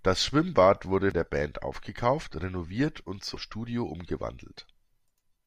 Das Schwimmbad wurde der Band aufgekauft, renoviert und zu Studio umgewandelt.